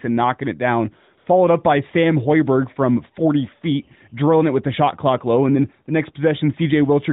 and knocking it down, followed up by Sam Hoiberg from 40 feet, drilling it with the shot clock low. And then the next possession, CJ Wilcher